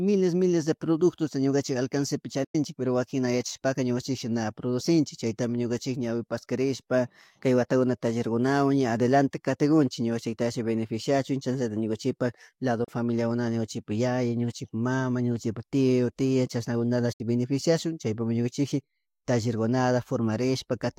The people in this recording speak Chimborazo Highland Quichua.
miles miles miles de productosta ñukanchik alcancepi charinchik pero wakin mana yachakpaka ñukunchish na producinchik chaytami ñukunchik ñawi pascarishpa kay watakuna tallerkunawan ña adelante katikunchik ñukanchikta beneficiachon chashnalaltak ñukanchikpak lado familia wan ñukanchipak yaya ñukanchipak mama ñukunchipák tio, tia, chashanakuna benefiaciashon chapukmi ñukunchishi tallerkunata formarsh katish